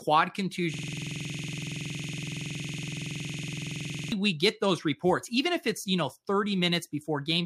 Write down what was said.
quad contusion we get those reports, even if it's, you know, 30 minutes before game